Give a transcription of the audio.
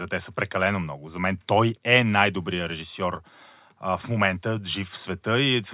Те са прекалено много. За мен той е най-добрият режисьор а, в момента жив в света и е със